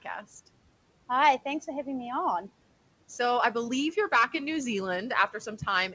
podcast. Hi, thanks for having me on. So I believe you're back in New Zealand after some time